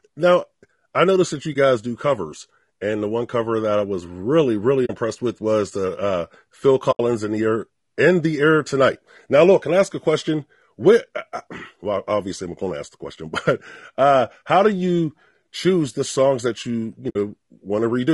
Now, I noticed that you guys do covers, and the one cover that I was really really impressed with was the uh, Phil Collins in the air in the air tonight. Now, look, can I ask a question? Where, well, obviously I'm going to ask the question, but uh, how do you choose the songs that you you know want to redo?